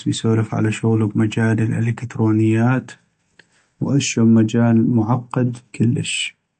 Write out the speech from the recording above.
ويسولف على شغلو بمجال الالكترونيات واشون مجال معقد كلش.